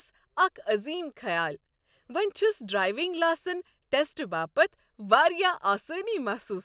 اکھ عظیم خیال! وۄنہِ چھُس ڈرایونگ لاسن ٹیسٹہٕ باپت وارِیاہ آسٲنی محصوٗص